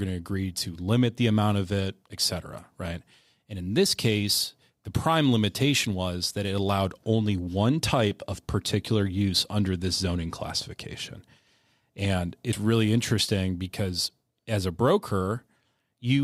going to agree to limit the amount of it, et cetera, right? And in this case, the prime limitation was that it allowed only one type of particular use under this zoning classification. And it's really interesting because as a broker, you